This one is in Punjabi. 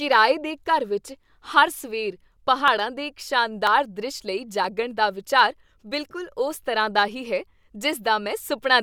ਕਿਰਾਏ ਦੇ ਘਰ ਵਿੱਚ ਹਰ ਸਵੇਰ ਪਹਾੜਾਂ ਦੇ ਇੱਕ ਸ਼ਾਨਦਾਰ ਦ੍ਰਿਸ਼ ਲਈ ਜਾਗਣ ਦਾ ਵਿਚਾਰ ਬਿਲਕੁਲ ਉਸ ਤਰ੍ਹਾਂ ਦਾ ਹੀ ਹੈ ਜਿਸ ਦਾ ਮੈਂ ਸੁਪਨਾ